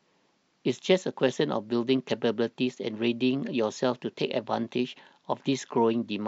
it's just a question of building capabilities and readying yourselves to take advantage of this growing demand